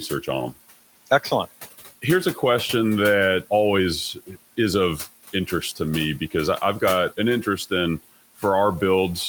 research on them. Excellent. Here's a question that always is of interest to me because I've got an interest in for our builds,